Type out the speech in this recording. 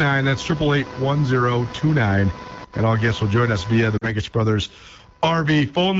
That's 888 1029. And all guests will join us via the Regis Brothers RV phone